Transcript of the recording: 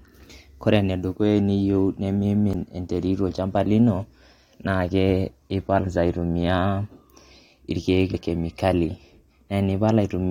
Kore ene dukuya eniyeu nemiimin enterit tolchamba lino naake ipal kwanza aitumia irkeek kemi kali, nee enipal aitumia